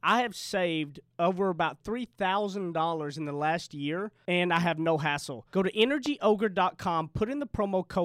I have saved over about $3,000 in the last year and I have no hassle. Go to energyogre.com, put in the promo code